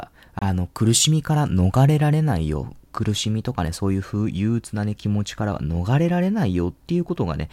あの、苦しみから逃れられないよ。苦しみとかね、そういう風憂鬱なね、気持ちからは逃れられないよっていうことがね、